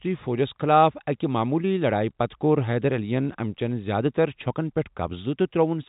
فوجس خِلاف اکہِ معموٗلی لڑایہِ پتہٕ کوٚر حیدر علین امِچین زِیٛادٕ تر چھوكن پیٹھ قبضہٕ تہٕ تر٘ووٗن